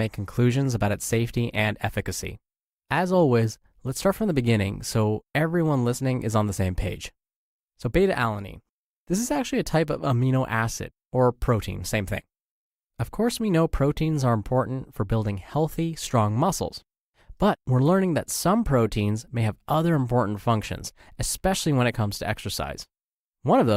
make conclusions about its safety and efficacy. As always, let's start from the beginning so everyone listening is on the same page. So, beta alanine. This is actually a type of amino acid or protein, same thing. Of course, we know proteins are important for building healthy, strong muscles. But we're learning that some proteins may have other important functions, especially when it comes to exercise. One of